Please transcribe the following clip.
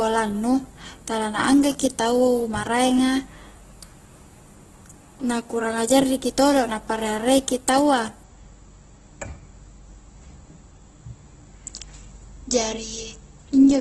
sikolannu tala na angga ki tau maraenga na kuarang ajarri ki todo' na parearei ki taua jari injo